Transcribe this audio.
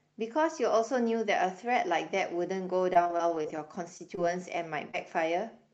because you also knew that a threat like that wouldn't go down well with your constituents and might backfire